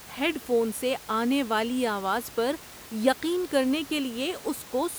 head phone سے آنے والی آواز پر یقین کرنے کے لیے اس کو